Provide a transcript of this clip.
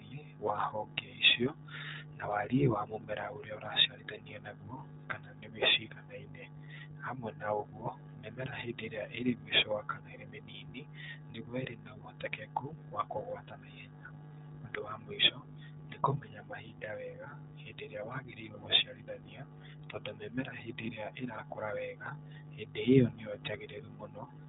wa honge icio na wariĩ wa mũmera ũrĩa ũraciarithania naguo kana nĩ wĩ ciganaine. Hamwe na ũguo, ng'ethera hĩndĩ ĩrĩa ĩrĩ mĩcũa kana ĩrĩ mĩnini, nĩguo ĩrĩ na ũhotekeku wa kũgwata naihenya. Ũndũ wa mũico nĩkũmenya mahinda wega hĩndĩ ĩrĩa wagĩrĩirwo gũciarithania tondũ mĩmera hĩndĩ ĩrĩa ĩrakũra wega hĩndĩ ĩyo nĩyo njagĩrĩru mũno